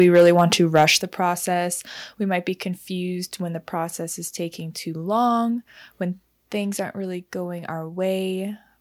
we really want to rush the process. We might be confused when the process is taking too long, when things aren't really going our way,